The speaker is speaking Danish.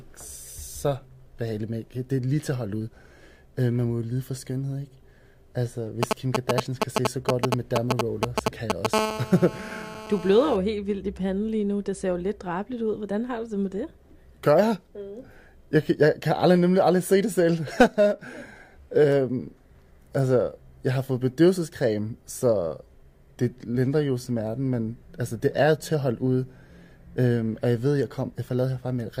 ikke så behageligt, men det er lige til at holde ud. Um, man må jo lide for skønhed, ikke? Altså, hvis Kim Kardashian skal se så godt ud med derma roller, så kan jeg også. du bløder jo helt vildt i panden lige nu. Det ser jo lidt drabeligt ud. Hvordan har du det med det? Gør jeg? Mm. Jeg, kan, jeg kan aldrig, nemlig aldrig se det selv. øhm, altså, jeg har fået bedøvelsescreme, så det lindrer jo smerten, men altså, det er til at holde ud. Øhm, og jeg ved, jeg kom, jeg forlader herfra med et